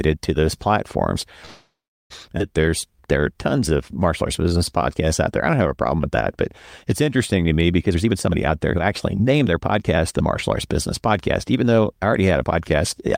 to those platforms. And that there's there are tons of martial arts business podcasts out there. I don't have a problem with that, but it's interesting to me because there's even somebody out there who actually named their podcast the Martial Arts Business Podcast, even though I already had a podcast.